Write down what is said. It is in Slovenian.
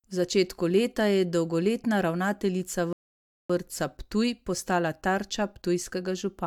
V začetku leta je dolgoletna ravnateljica Vrtca Ptuj postala tarča ptujskega